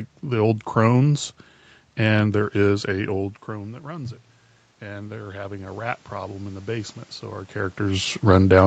the old crones, and there is a old crone that runs it. And they're having a rat problem in the basement. So our characters run down